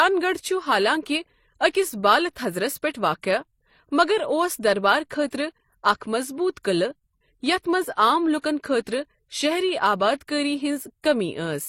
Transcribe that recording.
گڑھ چھُ حالانٛکِہ أکِس بالہٕ تَھزَرس پٮ۪ٹھ واقعہٕ مگر اوس دربار خٲطرٕ اکھ مضبوٗط قٕلہٕ یتھ منٛز عام لوکَن خٲطرٕ شہری آباد کٲری ہنٛز کمی ٲس۔